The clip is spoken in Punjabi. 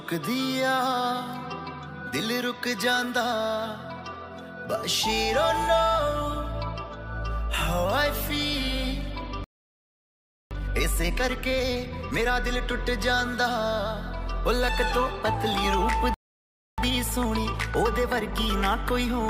ਰੁਕਦੀ ਆ ਦਿਲ ਰੁਕ ਜਾਂਦਾ ਬਸ਼ੀਰੋ ਨੋ ਹਾਊ ਆਈ ਫੀਲ ਇਸੇ ਕਰਕੇ ਮੇਰਾ ਦਿਲ ਟੁੱਟ ਜਾਂਦਾ ਉਹ ਲੱਕ ਤੋਂ ਪਤਲੀ ਰੂਪ ਦੀ ਸੋਣੀ ਉਹਦੇ ਵਰਗੀ ਨਾ ਕੋਈ